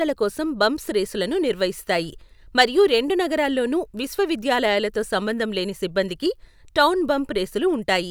కోసం బంప్స్ రేసులను నిర్వహిస్తాయి, మరియు రెండు నగరాల్లోనూ విశ్వవిద్యాలయాలతో సంబంధంలేని సిబ్బందికి టౌన్ బంప్ రేసులు ఉంటాయి.